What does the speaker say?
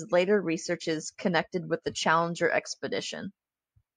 later researches connected with the Challenger Expedition.